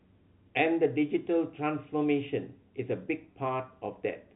and the digital transformation is a big part of that